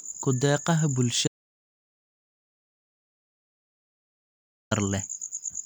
Ku-deeqaha bulshada waxtar leh.